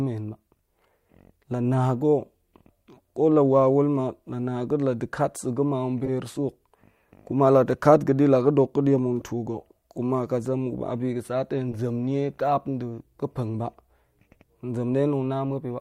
ga̱ɗemen ba. La na ga̱ kolo wawul ma la na ga̱ laɗe kat sa̱ ga̱ ma tong beer sa̱ hok, kuma la ɗe kat ga̱ di laga̱ do̱k ga̱ diam tong tu ga̱ kuma ka zem muk ba, a bi ga̱ sa ta̱ hen zem nie kaap nde ga pang ba, hen zem ɗe tong na muap yi ba.